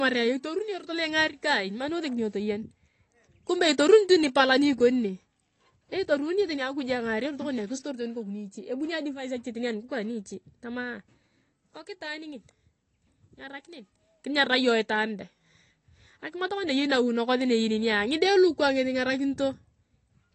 atamarea itoruni erot lo engari kai na niwoseuini iyong toyen, kumbe itoruni tu nipala ni ikoni ne, ni itorunio tuni akuj engari erot konia kistour tani nikoku niche ebuni advice ache tani a nikoku anichi tamaa kok itaan ngin kingarak nen kinyara iyongitaan deng akimat mono na eyei nawi nakosi na eyei nenia ngide lukang ngesi ingarakinito,